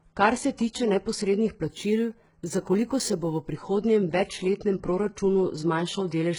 Kar se tiče neposrednih plačil, za koliko se bo v prihodnjem večletnem proračunu zmanjšal delež